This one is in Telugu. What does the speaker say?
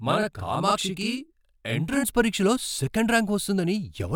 మన కామాక్షికి ఎంట్రన్స్ పరీక్షలో సెకండ్ ర్యాంక్ వస్తుందని